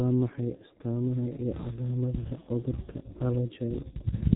Waa maxay astamaha iyo calaamadaha cudurka Alagille ?